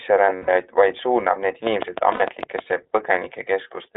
sisserändajaid, vaid suunab need inimesed ametlikesse põgenikekeskustesse.